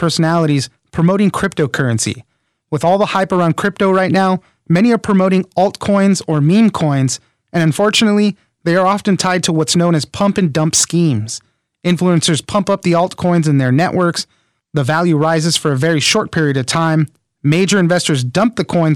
personalities promoting cryptocurrency. With all the hype around crypto right now, many are promoting altcoins or meme coins, and unfortunately, they are often tied to what's known as pump and dump schemes. Influencers pump up the altcoins in their networks, the value rises for a very short period of time, major investors dump the coins